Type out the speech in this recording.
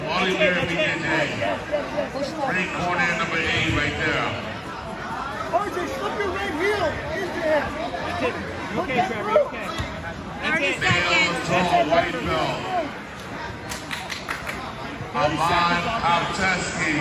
Oliver Beginning. Free corner number eight right there. RJ, slip your right heel into him. That's it. You okay, Trevor, okay. That's it. Nails, tall, white belt. Amon Apteski